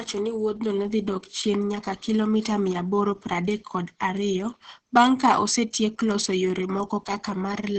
owacho ni wuodhno ne dhi dok chien nyaka kilomita 832 bang' ka osetiek loso yore moko kaka mar